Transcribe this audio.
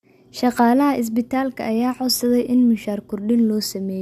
Shaqaalaha isbitaalka ayaa codsaday in mushaar kordhin loo sameeyo.